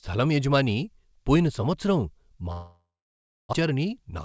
స్థలం యజమాని పోయిన సంవత్సరం గెలిచారని